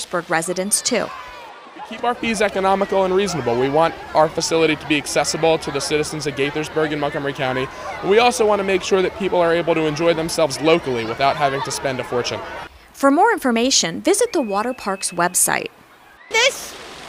residents, too. We keep our fees economical and reasonable. We want our facility to be accessible to the citizens of Gaithersburg and Montgomery County. We also want to make sure that people are able to enjoy themselves locally without having to spend a fortune. For more information, visit the water park's website. This